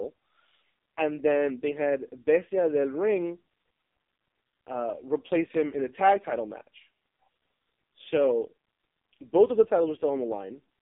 and then they had Bestia del Ring uh, replace him in a tag title match. So both of the titles were still on the line.